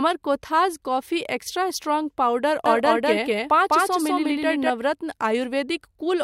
हमर Kothas coffee extra strong powder ऑर्डरकेँ पाँच सौ मिलीलीटर नवरत्न आयुर्वेदिक कूल